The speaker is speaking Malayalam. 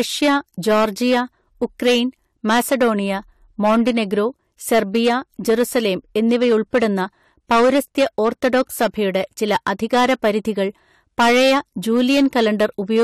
Russia, Georgia, Ukraine, Macedonia, Montenegro, Serbia, Jerusalem എന്നിവയുൾപ്പെടുന്ന പൗരസ്ത്യ ഓർത്തഡോക്സ് സഭയുടെ ചില അധികാരപരിധികൾ പഴയ ജൂലിയൻ കലണ്ടർ